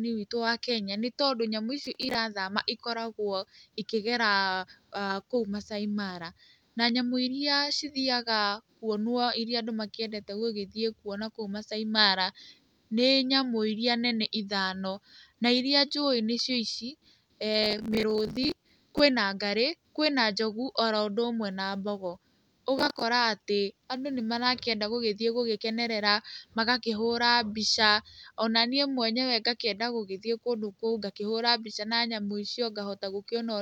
witũ wa Kenya nĩ tondũ nyamũ ici irathama ikoragwo ikĩgera kũu Maasai Mara. Na nyamũ iria cithiaga kuonwo iria andũ makĩendete gũgĩthiĩ kuona kũu Maasai Mara, nĩ nyamũ iria nene ithano, na iria njũĩ nĩ cio ici, Mĩrũthi, ngarĩ, kwĩna njogu, oro ũndũ ũmwe na mbogo, ũgakora atĩ, andũ nĩ marakĩenga gũgĩthiĩ gũgĩkenerera, magakĩhũra mbica ona niĩ mwenyewe ngakĩenda gũgĩthiĩ kũndũ kũu ngakĩhũra mbica na nyamũ icio, ngahota gũkĩona